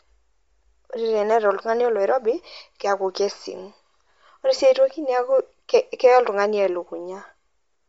Ore teneeta oltung'ani oloirobi, keku kesing'. Ore si ai toki keku keya oltung'ani elukunya.